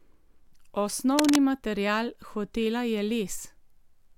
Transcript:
Osnovni material hotela je les.